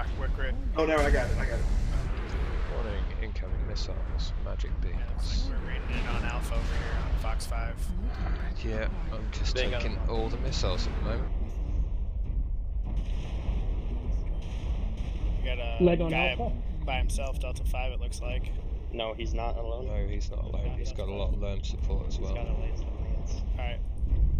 Wickrit? Oh, no, I got it. I got it. Incoming missiles, magic beams. Yeah, like we're reading it on Alpha over here on Fox 5. Yeah, I'm just taking all the missiles at the moment. We got a Leg on guy Alpha? by himself, Delta 5 it looks like. No, he's not alone. No, he's not alone. he's, he's got a lot of learned support as well. He's got a laser lance. Alright.